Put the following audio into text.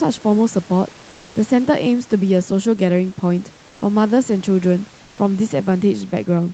such formal support the centre aims to be a social gathering point for mothers and children from disadvantaged backgrounds